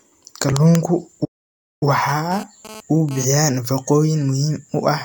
Kalluunku waxa uu bixiyaa nafaqooyin muhiim u ah